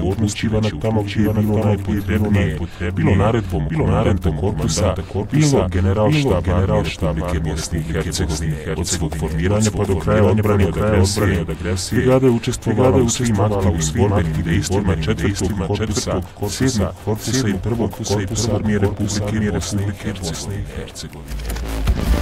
odgovornosti, već je upućivana tamo gdje je bilo najpotrebnije, bilo naredbom komandanta korpusa, bilo generalštaba Armije Republike Bosne i Hercegovine. Od svog formiranja pa do kraja odbrane od agresije, brigada je učestvovala u svim aktivnim borbenim dejstvima 4. korpusa korpusa, 7. korpusa i 1. korpusa Armije Republike Bosne i Hercegovine.